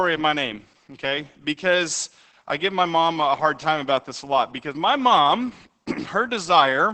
of my name okay because i give my mom a hard time about this a lot because my mom her desire